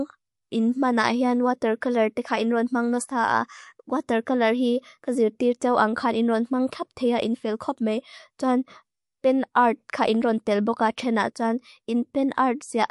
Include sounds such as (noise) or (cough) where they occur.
(hesitation) in ma na hian, watercolour, te ka in rong mang nosa a, watercolour hi, kazir tirtaw ang kan, in rong mang kap te ia. In fil kop mei, joan, pen art ka in rong tel boka, ba chena joan, in pen art siak,